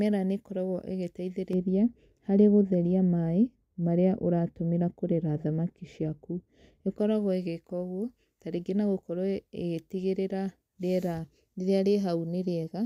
mĩmera nĩ ĩkoragwo ĩgĩteithĩrĩria, harĩ gũtheria maaĩ, marĩa ũratũmĩra kũrera thamaki ciaku. Ĩkoragwo ĩgĩka ũguo, tarĩngĩ na gũkorwo ĩgĩtigĩrĩra rĩera rĩrĩa rĩ hau nĩ rĩega.